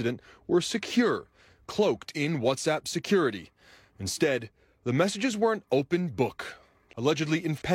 were secure, cloaked in WhatsApp security. Instead, the messages were an open book. allegedly infected